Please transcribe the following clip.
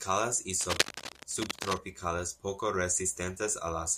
tropicales y subtropicales poco resistentes a la